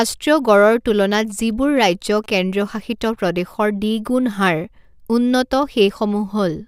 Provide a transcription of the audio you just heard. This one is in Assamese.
ৰাষ্ট্ৰীয় গড়ৰ তুলনাত যিবোৰ ৰাজ্য কেন্দ্ৰীয়শাসিত প্ৰদেশৰ দ্বিগুণ হাৰ উন্নত সেইসমূহ হ'ল